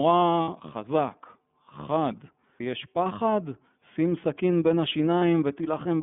נורא חזק, חד. יש פחד, שים סכין בין השיניים ותילחם